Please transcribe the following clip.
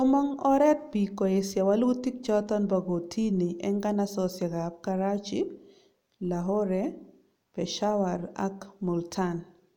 Komang oret biik koesio walutik choton bo kortini en nganasosiek ab Karachi, Lahore, Peshawar ak Multan